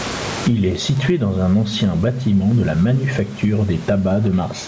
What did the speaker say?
Il est situé dans un ancien bâtiment de la Manufacture des tabacs de Marseille.